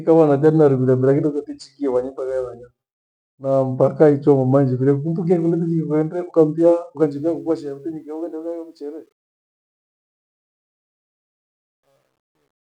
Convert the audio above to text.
nyighi ghora